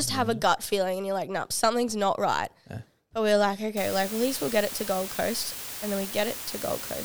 just have a gut feeling and you're like, "Nope, something's not right." Yeah. But we are like, "Okay, like at least we'll get it to Gold Coast." And then we get it to Gold Coast,